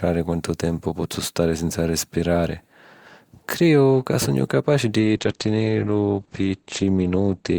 quantu tempu pozzu stari senza rispirari. Crìu ca sugnu capaci di trattinirlu pi tri minuti,